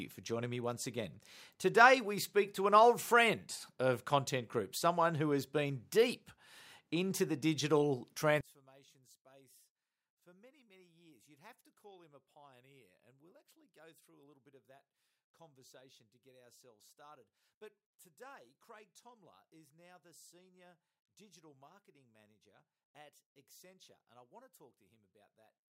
you for joining me once again. Today, we speak to an old friend of Content Group, someone who has been deep into the digital transformation space for many, many years. You'd have to call him a pioneer, and we'll actually go through a little bit of that conversation to get ourselves started. But today, Craig Thomler is now the Senior Digital Marketing Manager at Accenture, and I want to talk to him about that